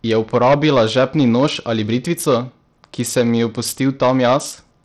Je uporabila žepni nož ali britvico, ki sem jo pustil tam jaz?